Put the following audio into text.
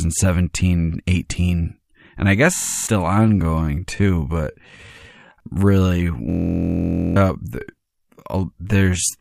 2017 18. And I guess still ongoing too, but really when up, there's